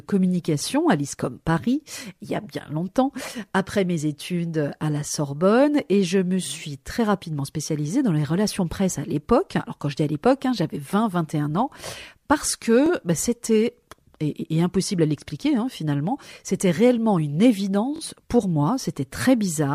communication à l'ISCOM Paris, il y a bien longtemps, après mes études à la Sorbonne, et je me suis très rapidement spécialisée dans les relations presse à l'époque. Alors quand je dis à l'époque, hein, j'avais 20-21 ans, parce que bah, c'était et, impossible à l'expliquer hein, finalement, c'était réellement une évidence pour moi, c'était très bizarre,